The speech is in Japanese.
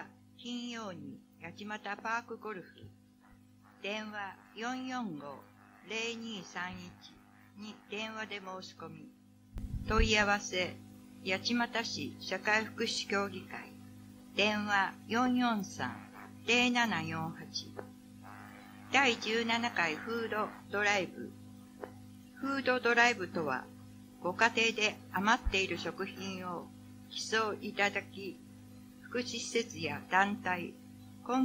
金曜に八街パークゴルフ電話445-0231に電話で申し込み問い合わせ八街市社会福祉協議会電話443-0748第17回フードドライブフードドライブとはご家庭で余っている食品を寄贈いただき、福祉施設や団体、困